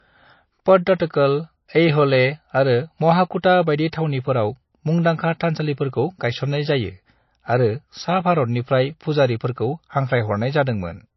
पट्टाडकल, ऐह'ल आरो महाकुटा बायदि थावनिफोराव मुंदांखा थानसालिफोरखौ गायसननाय जायो आरो सा-भारतनिफ्राय फुजारिफोरखौ हांख्रायहरनाय जादोंमोन।